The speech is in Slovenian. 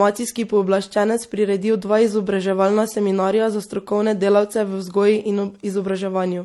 informacijski pooblaščenec priredil dva izobraževalna seminarja za strokovne delavce v vzgoji in izobraževanju.